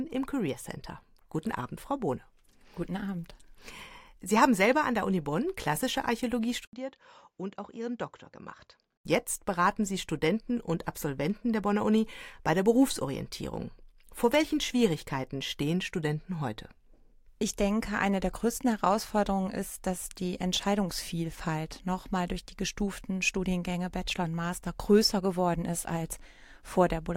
im Career Center. Guten Abend, Frau Bohne. Guten Abend. Sie haben selber an der Uni Bonn klassische Archäologie studiert und auch Ihren Doktor gemacht. Jetzt beraten Sie Studenten und Absolventen der Bonner Uni bei der Berufsorientierung. Vor welchen Schwierigkeiten stehen Studenten heute? Ich denke, eine der größten Herausforderungen ist, dass die Entscheidungsvielfalt nochmal durch die gestuften Studiengänge Bachelor und Master größer geworden ist als vor der